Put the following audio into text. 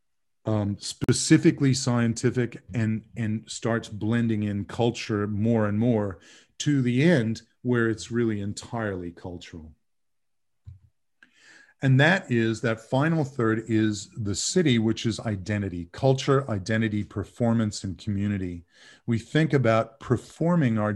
um, specifically scientific and and starts blending in culture more and more to the end where it's really entirely cultural and that is that final third is the city which is identity culture identity performance and community we think about performing our